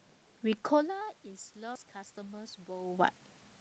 Ricola IS loved customers worldwide